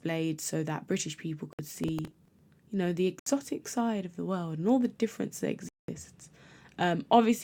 displayed so that British people could see, you know, the exotic side of the world and all the difference that exists. Um, obviously,